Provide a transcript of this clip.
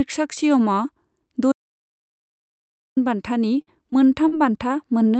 ड्रिक्साक्षियमआ बान्थानि मोनथाम बान्था मोननो